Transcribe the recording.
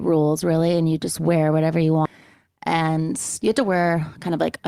rules really and you just wear whatever you want and you have to wear kind of like a